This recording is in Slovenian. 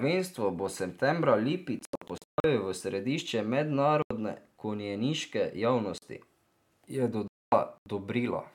Prvenstvo bo septembra Lipico postavil v središče mednarodne konjeniške javnosti, je dodala Dobrila.